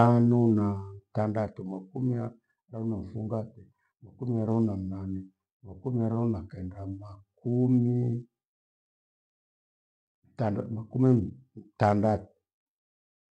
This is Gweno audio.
tano na tandatu, makumi ya nathuna mfungate makumi yaro na mnane, makumi yarero na kenda, makumi mtanda- makumi mtanda-